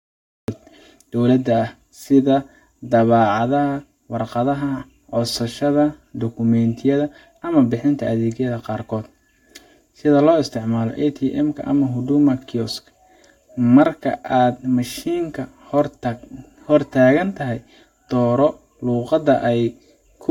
dowladda ah sida daabacaadda waraaqaha, codsashada dukumiintiyada, ama bixinta adeegyada qaarkood. Sida loo isticmaalo ATM ka ama Huduma Kiosk: Marka aad mashiinka hor taagan tahay, dooro luqadda aad